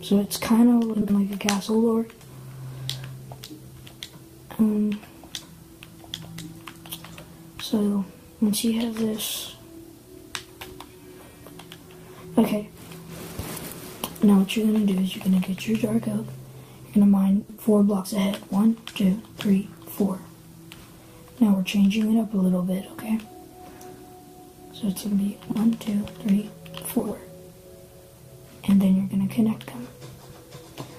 So it's kind of looking like a castle door. Um, so, once you have this. Okay. Now what you're gonna do is you're gonna get your dark oak. You're gonna mine four blocks ahead. One, two, three, four. Now we're changing it up a little bit, okay? So it's gonna be one, two, three, four. And then you're gonna connect them.